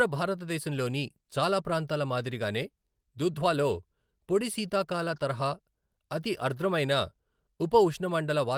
భారతదేశంలోని చాలా ప్రాంతాల మాదిరిగానే దుధ్వాలో పొడి శీతాకాల తరహా అతి అర్ద్రమైన ఉపఉష్ణమండల